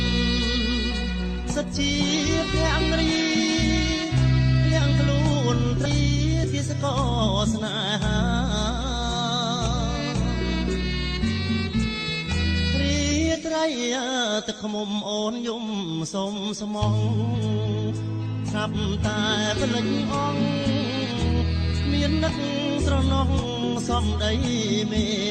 ឃ្មុំអូនយំសុំស្មងស្រាប់តែផ្លេចអងមាននឹកស្រណោះសំដីមេ